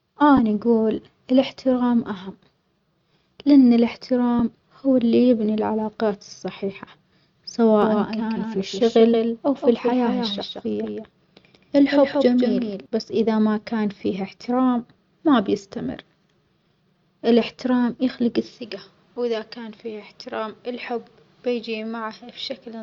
أني أجول الإحترام أهم لأن الإحترام هو اللي يبني العلاقات الصحيحة سواءً كان في الشغل أو في الحياة الشخصية، الحب جميل بس إذا ما كان فيه إحترام ما بيستمر، الإحترام يخلج الثجة وإذا كان في إحترام الحب يجي معها بشكلٍ